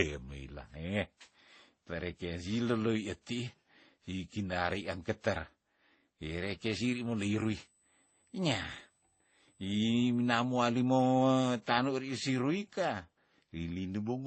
bemeila eh pereke sileloi etiih si kindari ang keter ye rekei siri moloirui nyah imina moali mowe tanu ri sirui kah lilinebongo